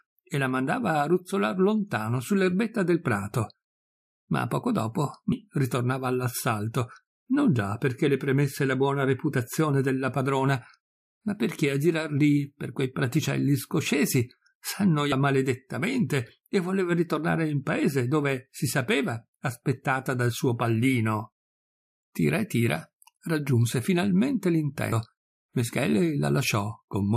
e la mandava a ruzzolar lontano sull'erbetta del prato. Ma poco dopo Mimì ritornava all'assalto, non già perché le premesse la buona reputazione della padrona, ma perché a girar lì per quei praticelli scoscesi s'annoiava maledettamente e voleva ritornare in paese dove si sapeva aspettata dal suo pallino. Tira e tira raggiunse finalmente l'intento. Meschele la lasciò, con